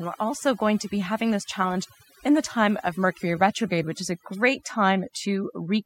we're also going to be having this challenge in the time of Mercury retrograde, which is a great time to